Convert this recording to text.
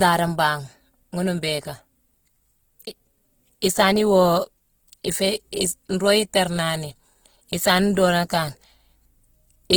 ndaadé mbangh, ghuna mbhiika. I- isaani iwoo- iféé- isi-roog yicktarnani. Isaane doodane kane,